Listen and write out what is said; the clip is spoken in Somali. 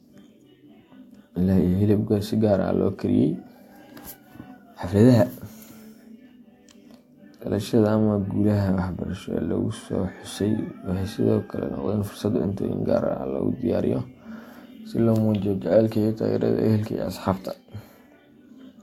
leh, iyo hilib si gaar ah loo kariyey. Xafladaha dhalashada ama guulaha waxbarasho ee la xuso waxay sidoo kale noqdaan fursad cuntooyin gaar ah lagu diyaariyo, si loo muujiyo jacaylka iyo taageerada ehelka iyo asxaabta.